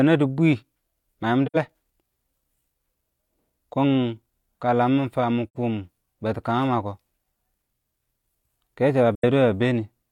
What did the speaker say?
bənə dɪ bwɪ, mə yɪmdo lɛ, kɔm, kə ləm mɪ fəə mɪ kɔɔm, bɛtʊ kəən mə kɔ, kɛɛ bə dʊwɛ ə bɛ nɪ,